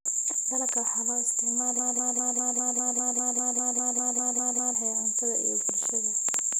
Dalagga waxaa loo isticmaali dhexeeya cuntada iyo bulshada.